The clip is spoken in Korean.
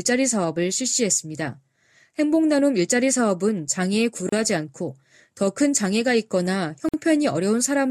일자리 사업을 실시했습니다. 행복 나눔 일자리 사업은 장애에 굴하지 않고 더 큰 장애가 있거나 형편이 어려운 사람을